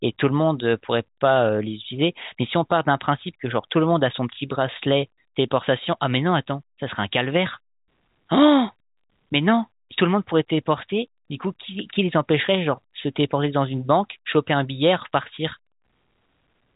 et tout le monde euh, pourrait pas euh, les utiliser. Mais si on part d'un principe que genre tout le monde a son petit bracelet téléportation, ah mais non, attends, ça serait un calvaire. Mais non, tout le monde pourrait se téléporter. Du coup, qui, qui les empêcherait, genre, de se téléporter dans une banque, choper un billet, repartir?